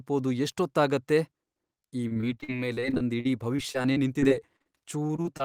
ತಲ್ಪೋದು ಎಷ್ಟೊತ್ತಾಗತ್ತೆ? ಈ ಮೀಟಿಂಗ್ ಮೇಲೆ ನಂದ್ ಇಡೀ ಭವಿಷ್ಯನೇ ನಿಂತಿದೆ, ಚೂರೂ